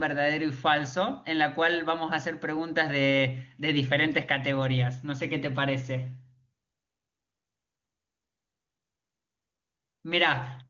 verdadero y falso, en la cual vamos a hacer preguntas de, de diferentes categorías. No sé qué te parece. Mira,